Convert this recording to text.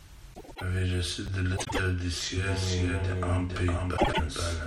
We received a letter discerning the unpaid balance.